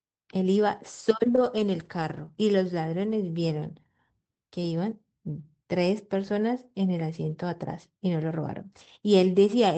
Él iba solo en el carro y los ladrones vieron que iban tres personas en el asiento atrás y no lo robaron. Y él decía,